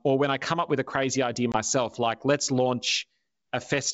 or when I come up with a crazy idea myself, like let's launch a festival